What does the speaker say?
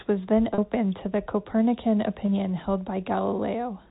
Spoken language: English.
was then open to the Copernican opinion held by Galileo.